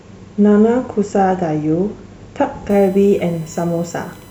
Nanakusa Gayu Dak Galbi and Samosa